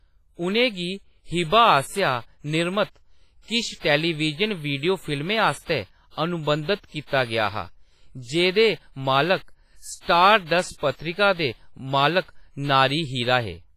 उʼनें गी हिबा आसेआ निर्मत किश टेलीविजन वीडियो फिल्में आस्तै अनुबंधत कीता गेआ हा, जेह्‌दे मालक स्टारडस्ट पत्रिका दे मालक नारी हीरा हे।